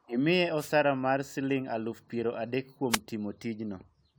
imiye osara mar siling alufu piero adek kuom timo tijno